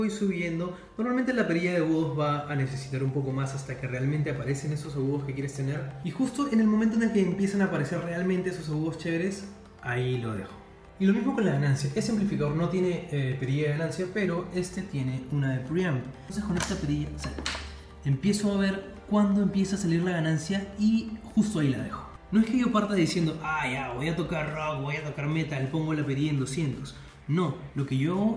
subiendo. Normalmente la perilla de agudos va a necesitar un poco más hasta que realmente aparecen esos agudos que quieres tener. Y justo en el momento en el que empiezan a aparecer realmente esos agudos chéveres, ahí lo dejo. Y lo mismo con la ganancia. Este amplificador no tiene eh, perilla de ganancia, pero este tiene una de preamp. Entonces con esta perilla empiezo a ver cuándo empieza a salir la ganancia y justo ahí la dejo. No es que yo parta diciendo, ah, ya, voy a tocar rock, voy a tocar metal, pongo la perilla en 200. No, lo que yo hago